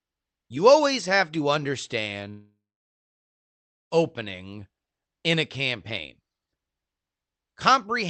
you always have to understand opening in a campaign.